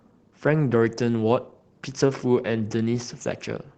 Frank Dorrington Ward Peter Fu and Denise Fletcher